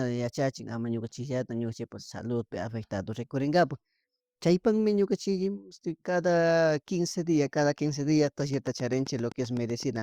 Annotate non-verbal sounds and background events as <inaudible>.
yachachin ama ñukanchikllatik ñukanchikpak saludpi afectantado rikurinkapak chaypakmi ñukanchik <unintelligible> cada quice dia cada quice diata taller charinchik lo es medicina